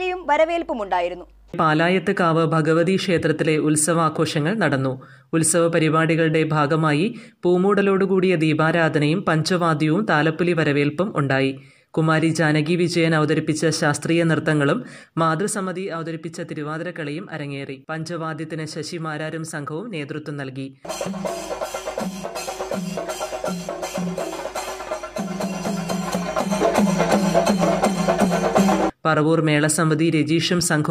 പാലായത്ത് കാവ് ഭഗവതി ക്ഷേത്രത്തിലെ ഉത്സവാഘോഷങ്ങൾ നടന്നു ഉത്സവ പരിപാടികളുടെ ഭാഗമായി പൂമൂടലോടുകൂടിയ ദീപാരാധനയും പഞ്ചവാദ്യവും താലപ്പൊലി വരവേൽപ്പും ഉണ്ടായി കുമാരി ജാനകി വിജയൻ അവതരിപ്പിച്ച ശാസ്ത്രീയ നൃത്തങ്ങളും മാതൃസമിതി അവതരിപ്പിച്ച തിരുവാതിരക്കളിയും അരങ്ങേറി പഞ്ചവാദ്യത്തിന് ശശിമാരാരും സംഘവും നേതൃത്വം നൽകി പറവൂർ മേളസമിതി രജീഷും സംഘവും